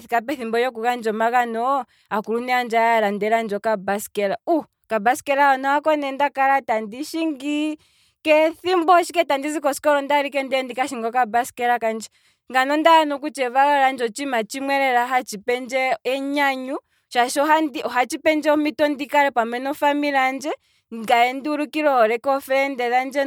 thika pethimbo lyoku gandja omagano, aakuluntu yandje okwali ya landelandje okambasikela, uh, okambasikela hono oko nendakala tandi shingi, sha ndaza kosikola ondaala okuka shinga okambasikela kandje, ngano ondaala kutya evalo lyandje otshiima hatshi pendje enyanyu, shaashi ohatshi pendje ompito ndikale pamwe nofamily handje, nokuulu kilwa ohole keefelende dhandje